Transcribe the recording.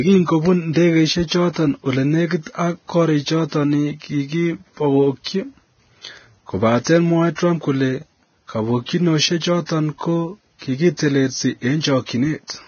Yegin kobun ndegeishek choton ole negit ak korichoton ii kogigibokchi kobaten mwae Trump kole kabokchinoshek choton ko kigitelelsi en chokyinet.